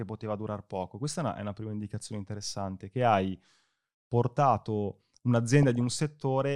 poteva durare poco. Questa è una, è una prima indicazione interessante, che hai portato un'azienda di un settore